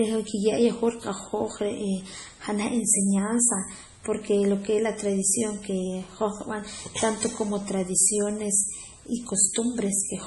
reh okiye' yahwur qahoj re'ee janaj enseñanza porque lo ke es la tradición ke hoj qab'an tanto como tradiciones y costumbres ke